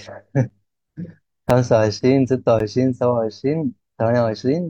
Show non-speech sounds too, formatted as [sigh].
[laughs] 25 26 27 28